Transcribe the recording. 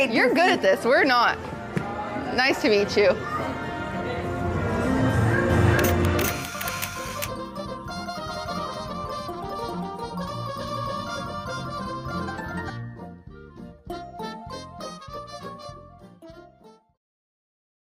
You're good at this. We're not. Nice to meet you.